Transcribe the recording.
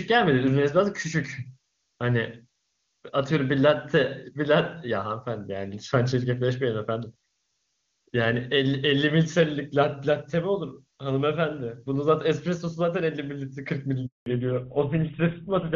gelmedi. Ürününüz biraz küçük. Hani atıyorum bir latte, bir latte. Ya hanımefendi yani lütfen çirkefleşmeyin efendim. Yani 50, 50 mililitrelik lat, latte mi olur hanımefendi? Bunu zaten espressosu zaten 50 mililitre 40 mililitre geliyor. 10 mililitre süt mü